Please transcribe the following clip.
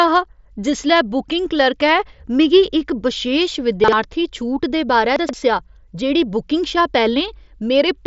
हा जिसलै बुकिंग क्लर्कै मिगी इक बशेश विद्यार्थी छूट दे बारै दस्सेआ जेह्ड़ी बुकिंग शा पैह्‌लें मेरे